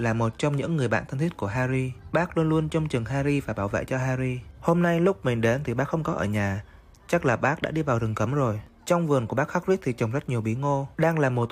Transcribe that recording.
là một trong những người bạn thân thiết của Harry. Bác luôn luôn trông chừng Harry và bảo vệ cho Harry. Hôm nay lúc mình đến thì bác không có ở nhà, chắc là bác đã đi vào rừng cấm rồi. Trong vườn của bác Hagrid thì trồng rất nhiều bí ngô, đang là mùa thu